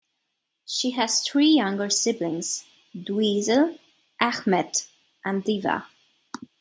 She has three younger siblings, Dweezil, Ahmet, and Diva.